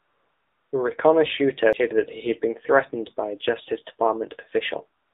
Riconosciuto stated that he had been threatened by a justice department official.